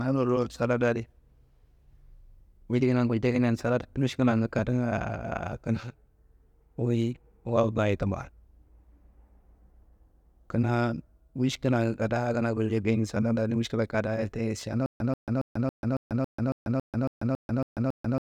ana laro saladadi wori kuna guljekinadi salad miškilangu kada ngaa tena, wuyi wakayi tumma. Kina miškila kadaa gulnjekin saladadi miškila kadaa teye. Salad